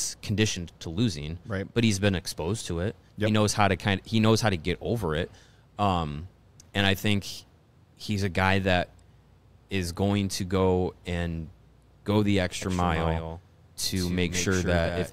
conditioned to losing, right? But he's been exposed to it. Yep. He knows how to kind of, he knows how to get over it. Um, and I think he's a guy that is going to go and go the extra mile to make sure that if